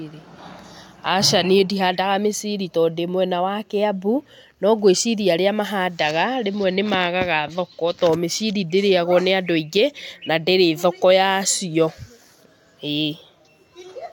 Aca niĩ ndihandaga mĩciri tondũ ndĩ mwena wa Kĩambu no ngwĩciria arĩa mahandaga rĩmwe nĩ magaga thoko, tondũ mĩciri ndĩrĩagwo nĩ andũ aingĩ na ndĩrĩ thoko yacio, ĩĩ.